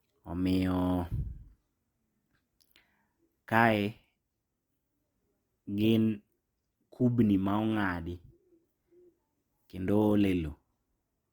omiyo kae gin kubni maong'adi kendo oole lo.